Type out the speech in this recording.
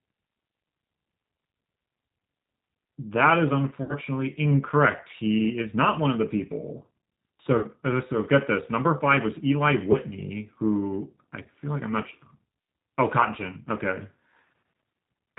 that is unfortunately incorrect. He is not one of the people. So, uh, so get this. Number five was Eli Whitney, who I feel like I'm not. su- Oh, Cotton Gin. Okay.